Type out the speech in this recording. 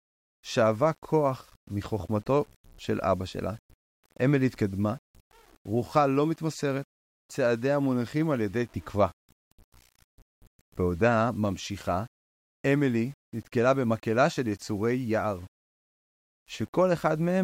שאבה כוח מחוכמתו של אבא שלה, אמילי התקדמה, רוחה לא מתמסרת, צעדיה מונחים על ידי תקווה. בעודה ממשיכה, אמילי נתקלה במקהלה של יצורי יער, שכל אחד מהם